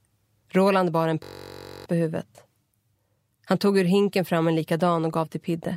Roland bar en på huvudet. Han tog ur hinken fram en likadan och gav till Pidde.